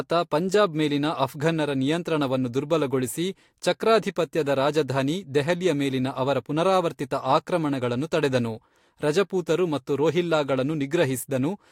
ಆತ ಪಂಜಾಬ್ ಮೇಲಿನ ಅಫ್ಘನ್ನರ ನಿಯಂತ್ರಣವನ್ನು ದುರ್ಬಲಗೊಳಿಸಿ, ಚಕ್ರಾಧಿಪತ್ಯದ ರಾಜಧಾನಿ ದೆಹಲಿಯ ಮೇಲಿನ ಅವರ ಪುನರಾವರ್ತಿತ ಆಕ್ರಮಣಗಳನ್ನು ತಡೆದನು, ರಜಪೂತರು ಮತ್ತು ರೋಹಿಲ್ಲಾಗಳನ್ನು ನಿಗ್ರಹಿಸಿದನು